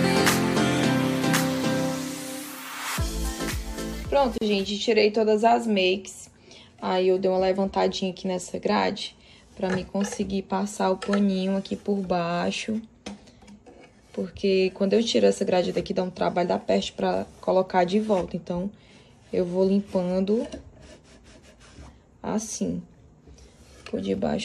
Pronto, gente, tirei todas as makes. Aí eu dei uma levantadinha aqui nessa grade pra me conseguir passar o paninho aqui por baixo. Porque quando eu tiro essa grade daqui, dá um trabalho da peste pra colocar de volta. Então, eu vou limpando assim, por debaixo